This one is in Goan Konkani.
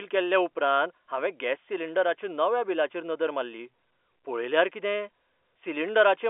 केल्या उपरांत हांवें गॅस सिलिंडराच्या नव्या बिलाचेर नदर मारली. पळयल्यार कितें, सिलिंडराचें